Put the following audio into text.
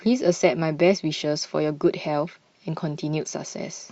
please accept my best wishes for your good health and continued success